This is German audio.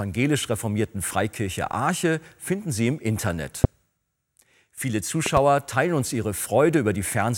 evangelisch reformierten Freikirche Arche finden Sie im Internet. Viele Zuschauer teilen uns ihre Freude über die